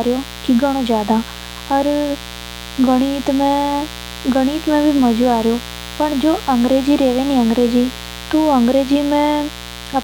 रिया। पर अंग्रेजी